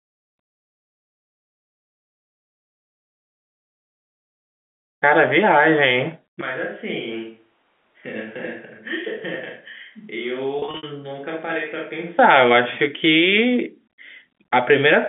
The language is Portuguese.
Cara, viagem, hein? Mas assim, eu nunca parei pra pensar. Eu acho que a primeira